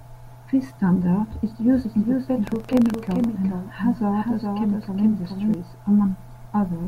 This standard is used in the petrochemical and hazardous chemical industries, among others.